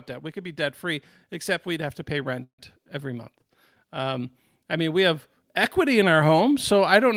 debt. We could be debt free, except we'd have to pay rent every month. Um, I mean, we have equity in our home, so I don't know if